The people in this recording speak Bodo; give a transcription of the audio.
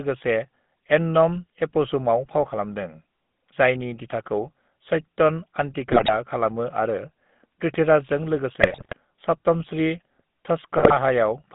लोगोसे एन्नम एप'झुमआव फाव खालादों, जायनि दिथाखौ सत्यन अन्तिकाडआ खालामो आरो पृथ्वीराजजों लोगोसे सप्तमश्री थस्कराहायाव